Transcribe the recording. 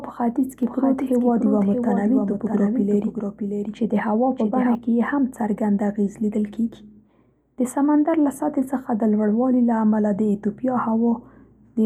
په ختیځ کې پروت هېواد، یوه متنوع توپوګرافي لري چې د هوا په بڼه کې یې هم څرګند اغېز لیدل کېږي. د سمندر له سطحې څخه د لوړوالي له امله، د ایتوپیا هوا د